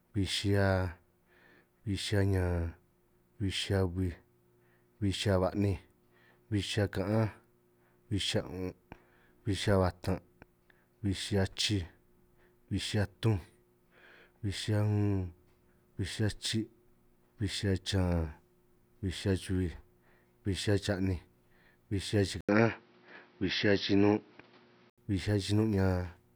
bij xihia, bij xihia ñan, bij xihia bij, bij xihia ba'ninj, bij xihia ka'ánj, bij xia un'un', bij xihia batan', bij xihia chij, bij xihia tunj, bij xihia ïn, bij xihia chi', bij xihia chan, bi xihia chubij, bij xihia cha'ninj, bij xihia chika'ánj, bij xihia chinun', bij xihia chinun' ñan